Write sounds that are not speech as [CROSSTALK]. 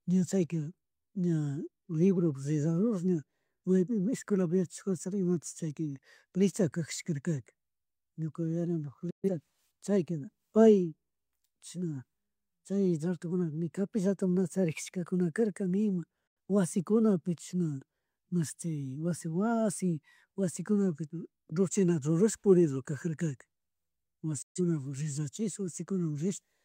ña chayka ña, libropuk reshador ña, maypimi escuela yacharikarka imachi chayka [NOISE] letrata kajashkarka ñuka yuyaripuk chaykuna pay chashna chayratokunaka ni capillata na charijarkakuna karka nima wasikunapi china, mashtia, washin washin [NOISE] wasikunapuka ronchenata rushapa puridor kajakka, wasikunamun rillachis, wasikunamun rish, [NOISE]